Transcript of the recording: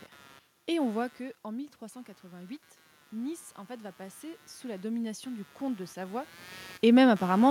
Et on voit que en 1388, Nice en fait va passer sous la domination du comte de Savoie et même apparemment